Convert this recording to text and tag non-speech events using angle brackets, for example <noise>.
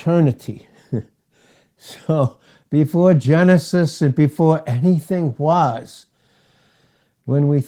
eternity. <laughs> so before Genesis and before anything was, when we